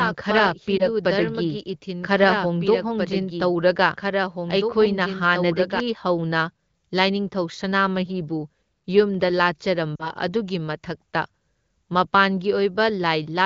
ꯂꯥꯛꯄ ꯍꯤꯟꯗꯨ ꯙꯔꯃꯒꯤ ꯏꯊꯤꯟ ꯈꯔ ꯄꯤꯔꯛꯄꯗꯒꯤ ꯈꯔ ꯍꯣꯡꯗꯣꯛ ꯍꯣꯡꯖꯤꯟ ꯇꯧꯔꯒ ꯑꯩꯈꯣꯏꯅ ꯍꯥꯟꯅꯗꯒꯤ ꯍꯧꯅ ꯂꯥꯢꯅꯤꯡꯊꯧ ꯁꯅꯥꯃꯍꯤꯕꯨ ꯌꯨꯝꯗ ꯂꯥꯠꯆꯔꯝꯕ ꯑꯗꯨꯒꯤ ꯃꯊꯛꯇ ꯃꯄꯥꯟꯒꯤ ꯑꯣꯏꯕ ꯂꯥꯏ